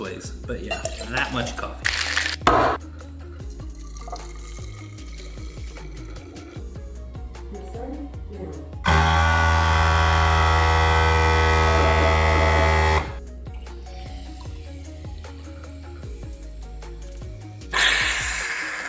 weighs, but yeah, that much coffee.